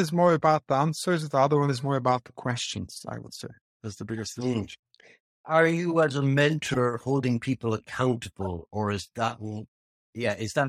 is more about the answers, the other one is more about the questions, I would say. That's the biggest change. Mm. Are you as a mentor holding people accountable, or is that yeah, is that